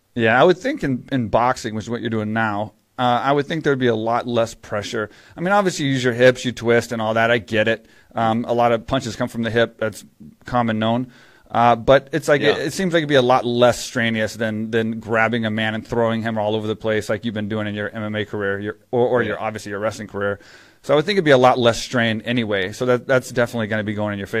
Yeah, I would think in, in boxing, which is what you're doing now, uh, I would think there'd be a lot less pressure. I mean, obviously, you use your hips, you twist, and all that. I get it. Um, a lot of punches come from the hip. That's common known. Uh, but it's like yeah. it, it, seems like it'd be a lot less strenuous than than grabbing a man and throwing him all over the place like you've been doing in your MMA career, your, or, or yeah. your obviously your wrestling career. So I would think it'd be a lot less strain anyway. So that that's definitely going to be going in your